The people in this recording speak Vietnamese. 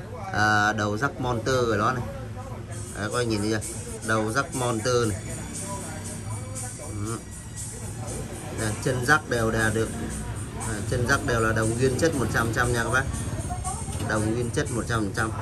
à, đầu rắc Monster rồi đó này à, coi nhìn đi chưa đầu rắc Monster này Đây, chân rắc đều là được Đây, chân rắc đều là đồng nguyên chất 100 trăm nha các bác đồng nguyên chất 100 trăm